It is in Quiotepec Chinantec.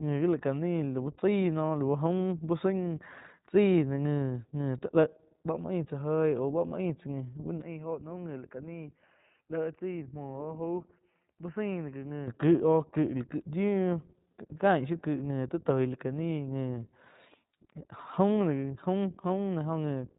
gi lai ká nih lau chaíh noh, lau jaum, úh sain, chaíh no nji tó leh ba muo ain tsá oig au bá muoh ain tsá ngi bu no ain jo naum nji la ká níh léh chaíh muoh oh jau úh zain noh gi nji ki oh ki la ki yiuh kain shiu ki nji to toig la ka ni nji jaum no gi jaum-jaum no oh nji